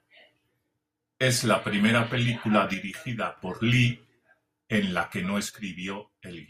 Es la primera película dirigida por Lee en la que no escribió el